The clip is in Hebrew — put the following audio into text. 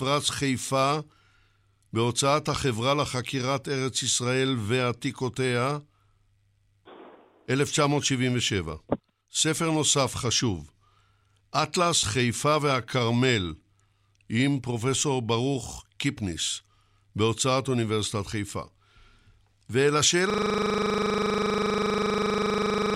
מפרץ חיפה בהוצאת החברה לחקירת ארץ ישראל ועתיקותיה, 1977. ספר נוסף חשוב, אטלס חיפה והכרמל, עם פרופסור ברוך קיפניס, בהוצאת אוניברסיטת חיפה. ולשאלה